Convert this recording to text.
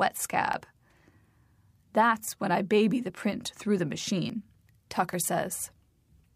wet scab. That's when I baby the print through the machine, Tucker says.